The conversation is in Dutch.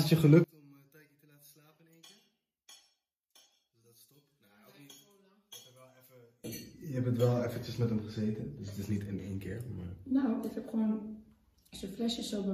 het je gelukt om uh, eh, Taiki te laten slapen in één keer. Dus dat is top. Nou, ook niet. Ik heb wel even je hebt het wel eventjes met hem gezeten, dus het is niet in één keer. Nou, ik heb gewoon zijn flesjes zo bij